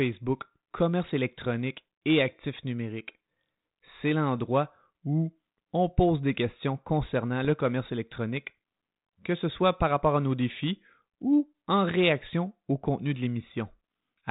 Facebook Commerce électronique et actifs numériques. C'est l'endroit où on pose des questions concernant le commerce électronique, que ce soit par rapport à nos défis ou en réaction au contenu de l'émission.